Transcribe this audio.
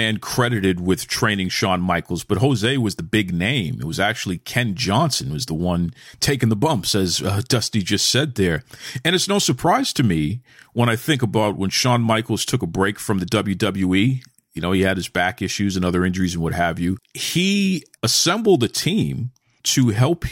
man credited with training Shawn Michaels, but Jose was the big name. It was actually Ken Johnson was the one taking the bumps, as uh, Dusty just said there. And it's no surprise to me when I think about when Shawn Michaels took a break from the WWE. You know, he had his back issues and other injuries and what have you. He assembled a team to help